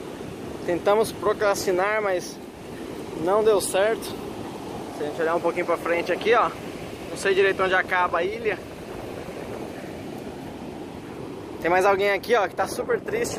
Tentamos procrastinar, mas não deu certo. Se a gente olhar um pouquinho para frente aqui, ó, não sei direito onde acaba a ilha. Tem mais alguém aqui, ó, que tá super triste